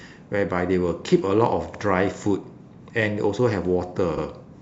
whereby they will keep a lot of dry food and also have water